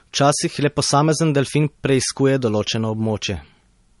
Včasih le posamezen delfin preiskuje določeno območje.